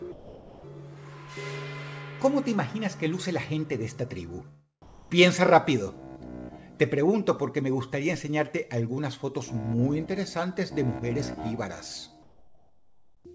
¿Cómo te imaginas que luce la gente de esta tribu? Piensa rápido. Te pregunto porque me gustaría enseñarte algunas fotos muy interesantes de mujeres íbaras.